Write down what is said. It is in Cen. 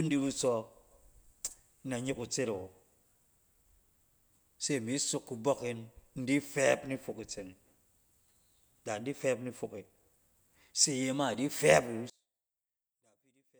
di rus sɔ in da nye kutset awo. Se imi sok kubɔk in indi fɛp nifok itseng e. Da in di fɛp nifok e, se iye ma idi fɛp irus; da fi idi fɛp